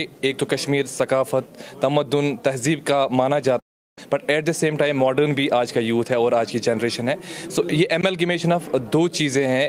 एक तो कश्मीर सकाफत तमदन तहजीब का माना जाता but at the same time modern भी आज का यूथ है और आज की जनरेशन है सो so, ये एम एल एलगमेशन ऑफ दो चीज़ें हैं